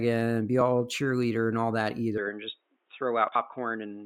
and be all cheerleader and all that either and just throw out popcorn and